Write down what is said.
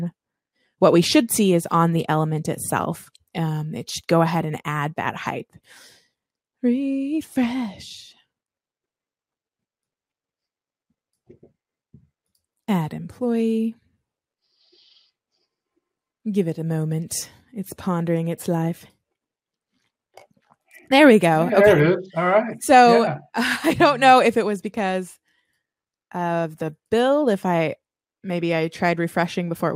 what we should see is on the element itself. Um, it should go ahead and add that height. Refresh. Add employee. Give it a moment. It's pondering its life. There we go. Yeah, okay. There it is. All right. So yeah. I don't know if it was because of the build, if I maybe I tried refreshing before it